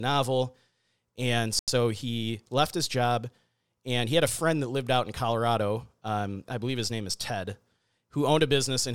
novel. And so he left his job and he had a friend that lived out in Colorado. Um, I believe his name is Ted, who owned a business and